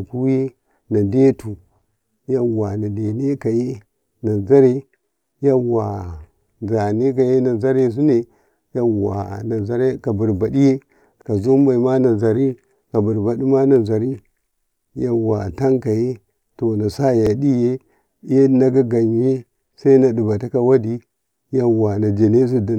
charkuye nadetu yawa nadenekaye nazare yawa danekane nazaresine 'yauwa nazare kabubaɗiye ka zobema na zare kabobaɗiye nazare kazobema nazare 'yauwa takaye to nase yaɗine anakagaye saina ɗibatakawadi 'yauwa najasu